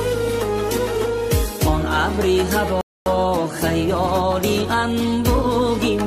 در خیالی انبوگی